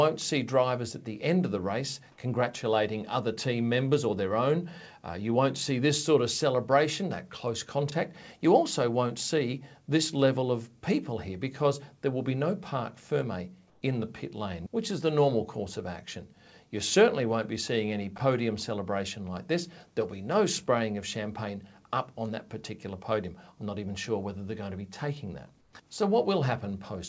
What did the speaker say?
won't see drivers at the end of the race congratulating other team members or their own. Uh, you won't see this sort of celebration, that close contact. You also won't see this level of people here because there will be no parc ferme in the pit lane, which is the normal course of action. You certainly won't be seeing any podium celebration like this. There'll be no spraying of champagne up on that particular podium. I'm not even sure whether they're going to be taking that. So what will happen